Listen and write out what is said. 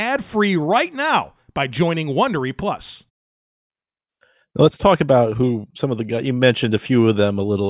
ad-free right now by joining Wondery Plus. Let's talk about who some of the guys you mentioned a few of them a little